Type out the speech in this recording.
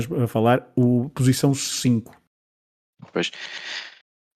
a falar o posição 5. Pois,